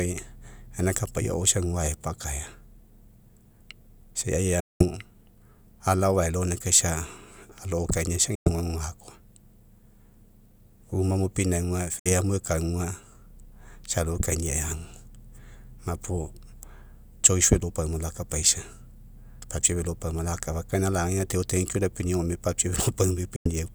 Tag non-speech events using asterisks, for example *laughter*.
kai gaina kapai agao gua aepalaea. Isa eai eagu ala aelao kai sa, alo kainai isa aguagu gakoa. Umamo painauga, fea mo ekauga, isa alo ekainia eagu. Gapuo *unintelligible* velo pauma lakapaisa. Papie velo pauma, lakafa. Ke gaina logai, deo *unintelligible* gome, papie velo pauma epeniau